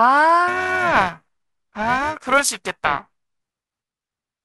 아, 아, 그럴 수 있겠다.